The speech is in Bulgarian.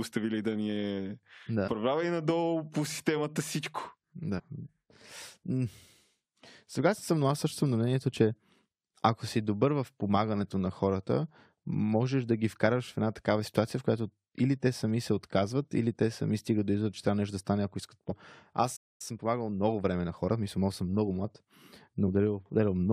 оставили да ни, е, да. управлява и надолу по системата всичко. Да. Сега съм, но аз също съм на мнението, че ако си добър в помагането на хората, можеш да ги вкараш в една такава ситуация, в която или те сами се отказват, или те сами стигат до да че това нещо да стане, ако искат аз съм помагал много време на хора, мисля, мога съм много млад, но ударил, ударил много